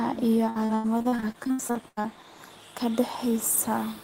iyo calaamadaha kansarka kaadiheysta?